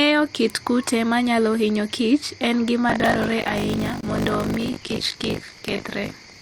Ng'eyo kit kute manyalo hinyo kich, en gima dwarore ahinya mondo omi kichkik kethre.